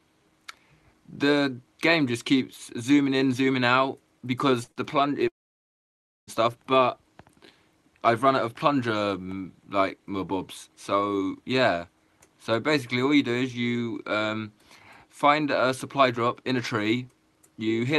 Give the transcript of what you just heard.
the game just keeps zooming in zooming out because the plunge it stuff, but I've run out of plunger like my bobs. So yeah. So basically, all you do is you um, find a supply drop in a tree, you hit